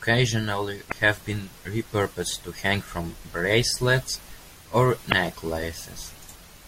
Occasionally have been re-purposed to hang from bracelets or necklaces.